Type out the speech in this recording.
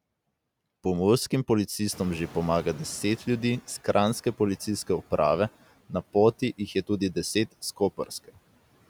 Pomurskim policistom že pomaga deset ljudi s kranjske policijske uprave, na poti jih je tudi deset s koprske.